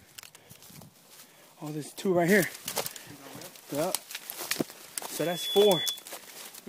Oh, there's two right here. Yep. So that's four. We